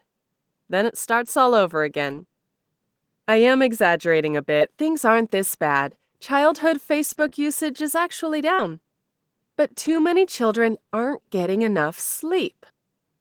Then it starts all over again. I am exaggerating a bit. Things aren't this bad. Childhood Facebook usage is actually down. But too many children aren't getting enough sleep.